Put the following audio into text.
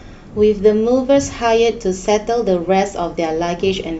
with the movers hired to settle the rest of their luggage and